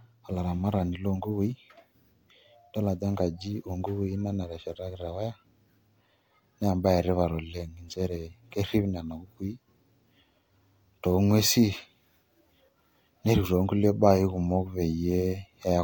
olaramatani loo nkukui idol ajo enkajo oonkukui ina nateshetaka naa embaye etipat oleng' ina nchere kerrip nena kukui too nguesin nerrip toonkulie baa kumok peyie eeku